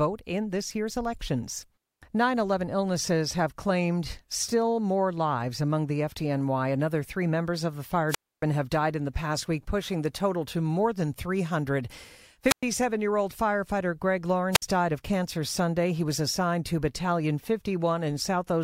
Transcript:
vote in this year's elections. 9 11 illnesses have claimed still more lives among the FDNY. Another three members of the fire have died in the past week, pushing the total to more than 300. 57 year old firefighter Greg Lawrence died of cancer Sunday. He was assigned to Battalion 51 in South